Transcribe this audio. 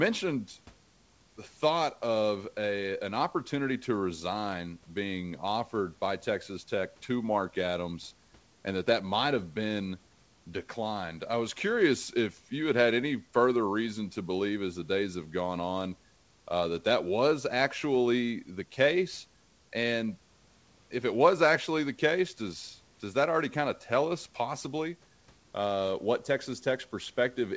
mentioned the thought of a an opportunity to resign being offered by Texas Tech to Mark Adams, and that that might have been declined. I was curious if you had had any further reason to believe as the days have gone on uh, that that was actually the case, and if it was actually the case, does does that already kind of tell us possibly uh, what Texas Tech's perspective